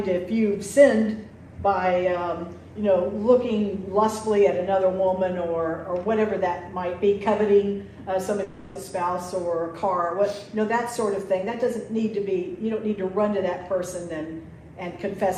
if you've sinned by um, you know, looking lustfully at another woman or, or whatever that might be, coveting uh, somebody spouse or a car, what, you know, that sort of thing. That doesn't need to be, you don't need to run to that person and, and confess